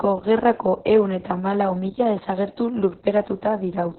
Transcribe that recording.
gerrako ehun eta hamalau mila desagertu lurperatuta diraute.